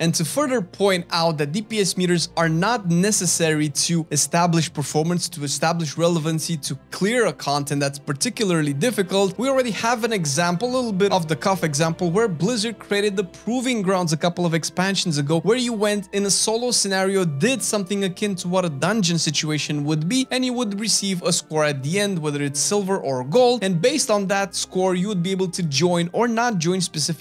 And to further point out that DPS meters are not necessary to establish performance, to establish relevancy, to clear a content that's particularly difficult, we already have an example, a little bit of the cuff example, where Blizzard created the Proving Grounds a couple of expansions ago, where you went in a solo scenario, did something akin to what a dungeon situation would be, and you would receive a score at the end, whether it's silver or gold, and based on that score, you would be able to join or not join specific